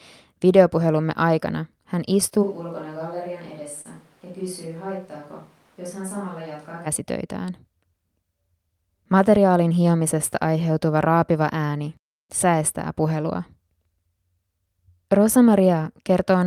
Videopuhelumme aikana hän istuu ulkona gallerian edessä ja kysyy haittaako, jos hän samalla jatkaa käsitöitään. Materiaalin hiomisesta aiheutuva raapiva ääni säestää puhelua. Rosa Maria kertoo